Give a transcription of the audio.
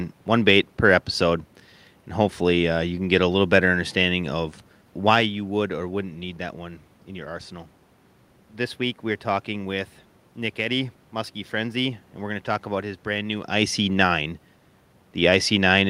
one bait per episode, and hopefully uh, you can get a little better understanding of why you would or wouldn't need that one in your arsenal. This week we're talking with Nick Eddy, Muskie Frenzy, and we're going to talk about his brand new IC9. The IC9